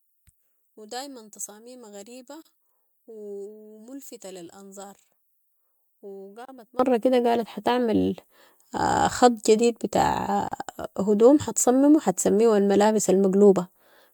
و دايما تصاميمها غريبة و ملفتة للانظار و قامت مرة كدا قالت حتعمل خط جديد بتاع هدوم حتصممو حتسميهو الملابس المقلوبة،